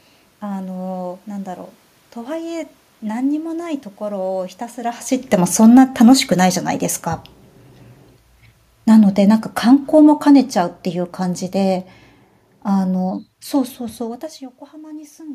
あの、なんだろう。とはいえ、何にもないところをひたすら走ってもそんな楽しくないじゃないですか。なので、なんか観光も兼ねちゃうっていう感じで、あの、そうそうそう、私横浜に住ん